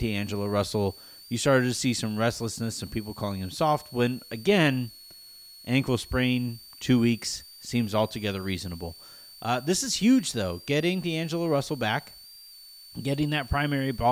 D'Angelo Russell you started to see some restlessness, some people calling him soft, when again, ankle sprain, two weeks seems altogether reasonable. Uh, this is huge, though. Getting D'Angelo Russell back, getting that primary ball